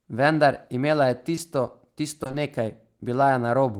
Vendar, imela je tisto, tisto nekaj, bila je na robu.